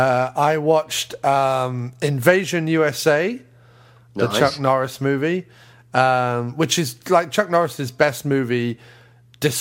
Uh, I watched um, Invasion USA, nice. the Chuck Norris movie, um, which is like Chuck Norris's best movie